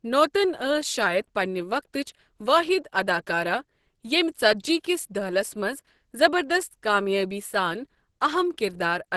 نوتن ٲس شایَد پنٛنہِ وقتٕچ وٲحِد اداکارہ ییٚمۍ ژتجی کِس دٔہلس منٛز زبردست کامیٲبی سان اہم کردار